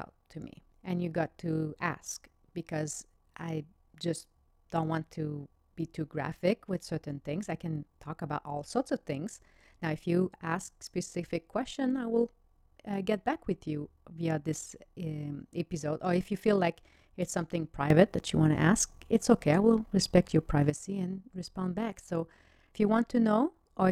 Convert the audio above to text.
out to me and you got to ask because I just don't want to be too graphic with certain things. I can talk about all sorts of things. Now, if you ask specific question, I will uh, get back with you via this um, episode. Or if you feel like it's something private that you want to ask, it's okay. I will respect your privacy and respond back. So, if you want to know, or